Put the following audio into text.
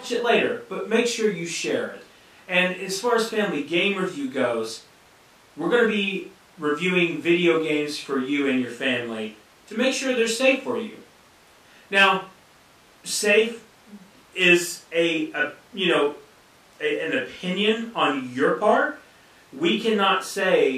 it later. But make sure you share it. And as far as family game review goes, we're going to be reviewing video games for you and your family to make sure they're safe for you. Now, safe is a, a you know a, an opinion on your part. We cannot say